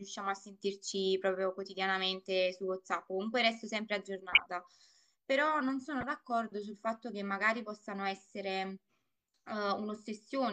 riusciamo a sentirci proprio quotidianamente su WhatsApp, comunque resto sempre aggiornata. Però non sono d'accordo sul fatto che magari possano essere eh, un'ossessione